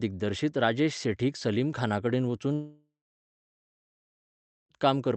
दिग्दर्शक राजेश सेठीक सलीमखानाकडेन वचून काम